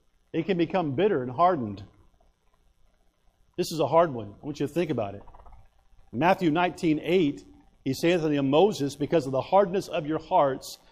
It can become bitter and hardened. This is a hard one. I want you to think about it. Matthew 19, 8, he saith unto Moses, Because of the hardness of your hearts,